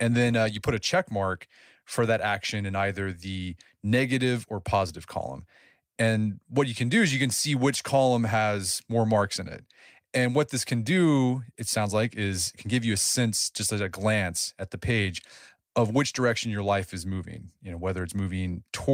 And then uh, you put a check mark for that action in either the negative or positive column. And what you can do is you can see which column has more marks in it. And what this can do, it sounds like, is it can give you a sense, just at a glance at the page, of which direction your life is moving you know whether it's moving